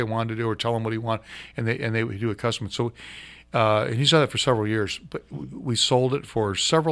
wanted to do or tell him what he wanted, and they and they would do a custom. So. Uh, and he saw that for several years, but we sold it for several